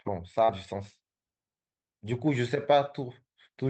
bon, ça a du sens. Du coup, je sais pas tout,